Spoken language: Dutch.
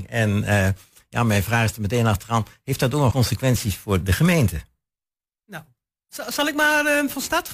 En ja, mijn vraag is er meteen achteraan. Heeft dat ook nog consequenties voor de gemeente? Nou, zal ik maar van start